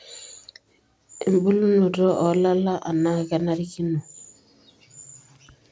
Ebulunoto olala anaa enarikino.